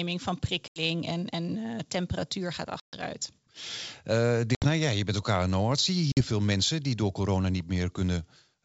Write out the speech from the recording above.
van prikkeling en, en temperatuur gaat achteruit. Dicht Digna, jij, je bent elkaar in Noord. Zie je hier veel mensen die door corona niet meer kunnen